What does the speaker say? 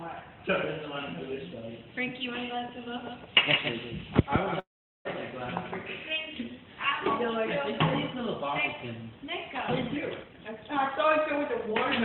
Frank, you want a glass of milk? Yes, please. I would like a glass of milk. Frank, I don't know. It's a little bottle can. Nick, I do. I thought it was a watermelon.